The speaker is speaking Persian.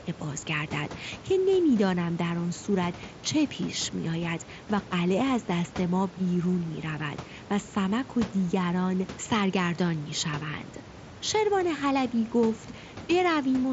بازگردد که نمیدانم در آن صورت چه پیش می آید و قلعه از دست ما بیرون می رود و سمک و دیگران سرگردان می شوند. شروان حلبی گفت برویم و